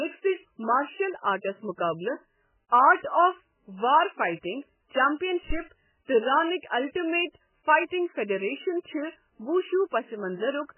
mixed martial arts مقابلہٕ، art of war fighting championship, تہٕ رانِک الٹِمیٹ فائٹنگ فیڈریشن چھِ وُشوٗ پس منطرُک